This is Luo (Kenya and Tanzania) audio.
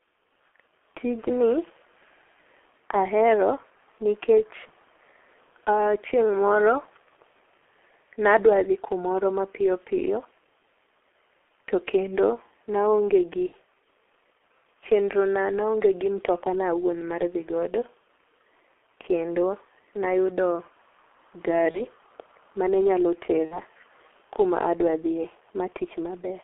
Tijni ahero nikech chieng' moro nadwa dhi kumoro mapiyo piyo, to kendo na aonge gi chenro na na onge gi mtoka na awuon mar dhi godo to kendo ne ayudo gari mane nyalo tera kuma ne adwaro dhiye, maa tich maber.